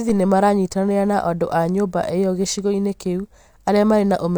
Borithi nĩ maranyitanĩra na andũ a nyũmba io gĩcigo inĩ kĩu arĩa marĩ na